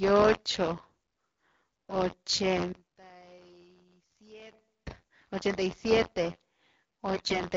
ocho, ochenta y siente-ochenta y siete, ochenta